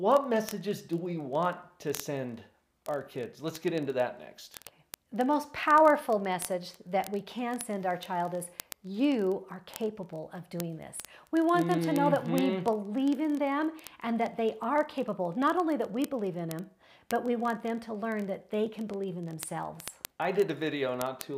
what messages do we want to send our kids. Let's get into that next. Okay. The most powerful message that we can send our child is you are capable of doing this. We want them mm-hmm. to know that we mm-hmm. believe in them and that they are capable. Not only that we believe in them, but we want them to learn that they can believe in themselves. I did a video not too